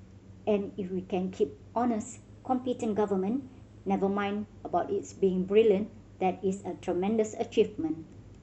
and if we can keep honest competent government never mind about its being brilliant that is a tremendous achievement